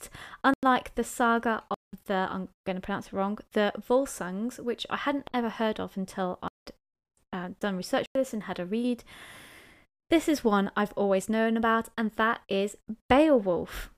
unlike the saga of the, I'm going to pronounce it wrong, the Volsungs, which I hadn't ever heard of until I'd uh, done research this and had a read. This is one I've always known about, and that is Beowulf.